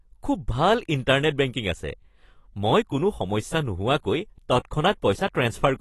খুব ভাল internet banking আছে। মই কোনো সমস্যা নোহোৱাকৈ তৎক্ষণাত পইচা ট্ৰেন্সফাৰ